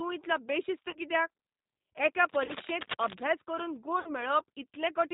तूं इतलो बेशिस्त कित्याक ? एके परिक्षेंत अभ्यास करून गूण मेळोवप इतलें कठीण?